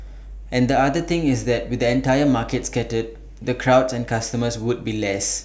and the other thing is that with the entire market scattered the crowds and customers will be less